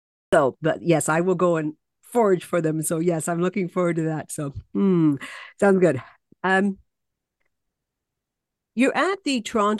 So, but yes, I will go and forage for them. So, yes, I'm looking forward to that. So, hmm, sounds good. Um, you're at the